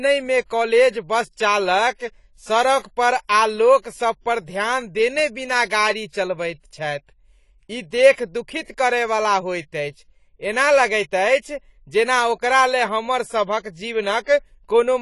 चेन्नईमे college bus चालक सड़क पर आर लोकसभ पर ध्यान देने बिना कोना गाड़ी चलबैत छथि, ई देखि दुखित करय वाला होइत अछि। एना लगैत अछि जेना ओकरा ले हमरसभक जीवनक कोनो